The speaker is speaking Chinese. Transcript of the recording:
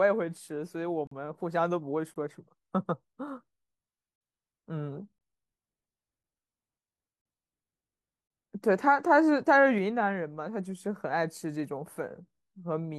也会吃，所以我们互相都不会说什么。嗯，对，他他是他是云南人嘛，他就是很爱吃这种粉和米